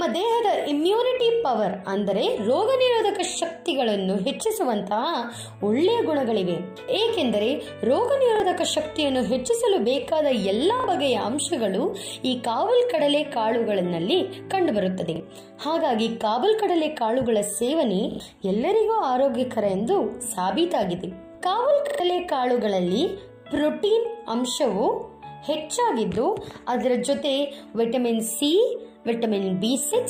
ದೇಹದ immunity power ಅಂದರೆ ರೋಗ ನಿರೋಧಕ ಶಕ್ತಿಗಳನ್ನು ಹೆಚ್ಚಿಸುವಂತಹ ಒಳ್ಳೆಯ ಗುಣಗಳಿವೆ ಏಕೆಂದರೆ ರೋಗ ನಿರೋಧಕ ಶಕ್ತಿಯನ್ನು ಹೆಚ್ಚಿಸಲು ಬೇಕಾದ ಎಲ್ಲ ಬಗೆಯ ಅಂಶಗಳು ಈ ಕಾವಲ್ ಕಡಲೆ ಕಾಳುಗಳಲ್ಲಿ ಕಂಡುಬರುತ್ತದೆ ಹಾಗಾಗಿ ಕಾವಲ್ ಕಡಲೆ ಕಾಳುಗಳ ಸೇವನೆ ಎಲ್ಲರಿಗೂ ಆರೋಗ್ಯಕರ ಎಂದು ಸಾಬೀತಾಗಿದೆ ಕಾವಲ್ ಕಡಲೆ ಕಾಳುಗಳಲ್ಲಿ ಪ್ರೋಟೀನ್ ಅಂಶವು ಹೆಚ್ಚಾಗಿದ್ದು ಅದರ ಜೊತೆ vitamin C vitamin B six